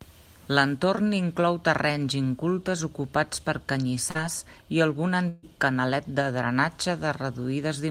L'entorn inclou terrenys incultes ocupats per canyissars i algun antic canalet de drenatge de reduïdes